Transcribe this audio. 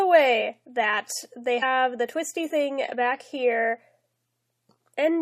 way that they have the twisty thing back here end